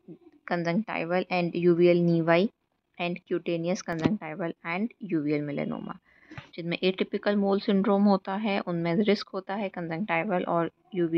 conjunctival and uveal nevi and cutaneous conjunctival and uveal melanoma जिनमें atypical mole syndrome होता है उनमें risk होता है कंजंक्टाइवल और यूवियल